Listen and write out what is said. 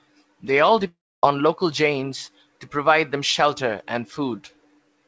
They all on local Jains to provide them shelter and food.